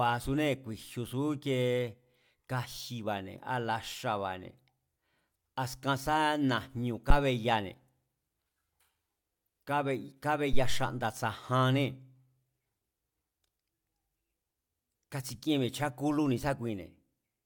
ku̱a̱súnée̱, ku̱e̱jioo̱ su íkiee kaji̱ba̱ne̱, alaxa̱ba̱ne̱, askan sá na̱jñu̱ kábeyane̱, kábeya xa̱nda̱ tsa̱janée̱, kátsikíén mi̱e̱ chákúlú ni̱sákuine̱,